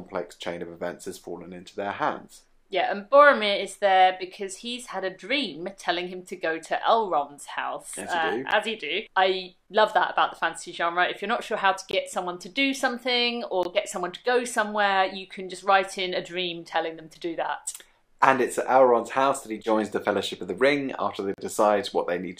complex chain of events has fallen into their hands. Yeah, and Boromir is there because he's had a dream telling him to go to Elrond's house. As you uh, do. As you do. I love that about the fantasy genre. If you're not sure how to get someone to do something or get someone to go somewhere, you can just write in a dream telling them to do that. And it's at Elrond's house that he joins the Fellowship of the Ring after they decide what they need